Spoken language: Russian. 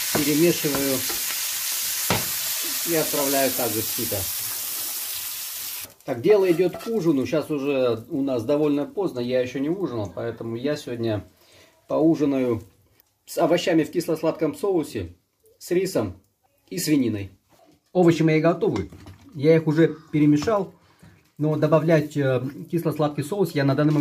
Перемешиваю. И отправляю также в сито. Так, дело идет к ужину. Сейчас уже у нас довольно поздно, я еще не ужинал, поэтому я сегодня поужинаю с овощами в кисло-сладком соусе, с рисом и свининой. Овощи мои готовы. Я их уже перемешал, но добавлять э, кисло-сладкий соус я на данный